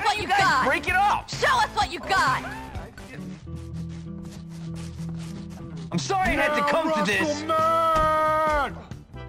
us what you, you got! break it off? Show us what you got! I'm sorry I had to come to this. No.